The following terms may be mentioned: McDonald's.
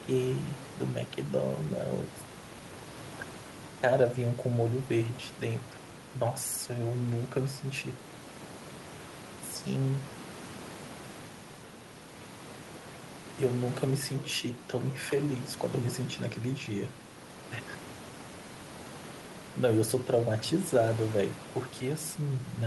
hambúrguer do McDonald's. Cara, vinha com molho verde dentro. Nossa, eu nunca me senti. Sim, eu nunca me senti tão infeliz quando eu me senti naquele dia. Não, eu sou traumatizado, velho. Porque, assim, na